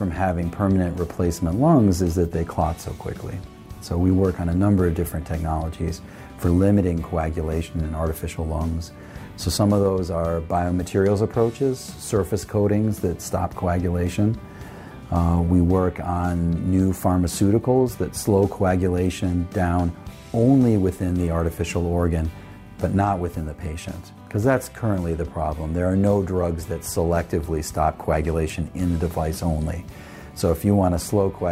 from having permanent replacement lungs is that they clot so quickly. So we work on a number of different technologies for limiting coagulation in artificial lungs. So some of those are biomaterials approaches, surface coatings that stop coagulation. Uh, we work on new pharmaceuticals that slow coagulation down only within the artificial organ, but not within the patient, because that's currently the problem. There are no drugs that selectively stop coagulation in the device only. So if you want to slow